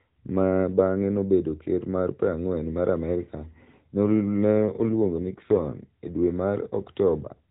- ma bang'e nobedo Ker mar 40 mar Amerka - ne oluongo Nixon e dwe mar Oktoba